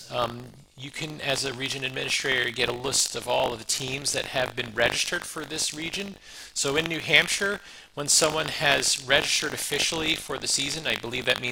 Um, you can, as a region administrator, get a list of all of the teams that have been registered for this region. So in New Hampshire, when someone has registered officially for the season, I believe that means